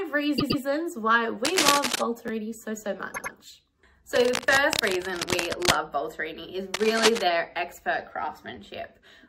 reasons why we love Baltarini so, so much. So the first reason we love Baltarini is really their expert craftsmanship.